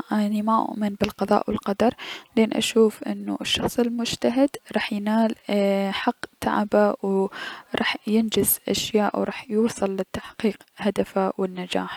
اني ما اؤمن بالقضاء و قدر لأن اشوف انو الشخص المجتهد راح ينال ايي- حق تعبه و راح ينتج اشياء و راح يوصل لتحقيق هدفه والنجاح.